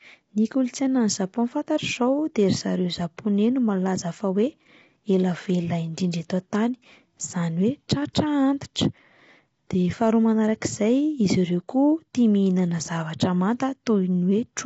Ny kolontsaina any Japon fantatro izao de ry zareo zaponey no malaza fa hoe ela velona indrindra eto an-tany, izany hoe tratra antitra, de faharoa manarak'izay izy ireo koa tia mihinana zavatra manta toy ny hoe